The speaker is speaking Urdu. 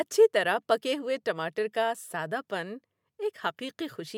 اچھی طرح پکے ہوئے ٹماٹر کا سادہ پن ایک حقیقی خوشی